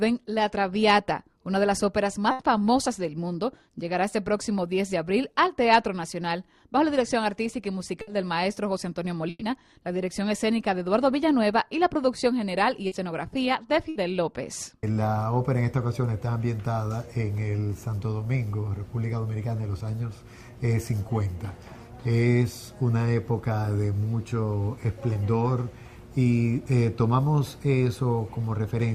orden, La Traviata, una de las óperas más famosas del mundo llegará este próximo 10 de abril al Teatro Nacional, bajo la dirección artística y musical del maestro José Antonio Molina, la dirección escénica de Eduardo Villanueva y la producción general y escenografía de Fidel López. La ópera en esta ocasión está ambientada en el Santo Domingo, República Dominicana, de los años 50. Eh, es una época de mucho esplendor y eh, tomamos eso como referencia